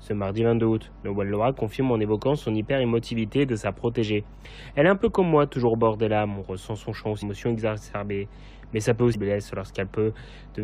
Ce mardi 22 août, Noël Laura confirme en évoquant son hyper-émotivité de sa protégée. Elle est un peu comme moi, toujours au bord des On ressent son chant aussi, émotion exacerbée. Mais ça peut aussi faiblesse lorsqu'elle peut